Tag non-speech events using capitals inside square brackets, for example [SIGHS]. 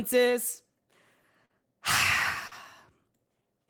is, [SIGHS]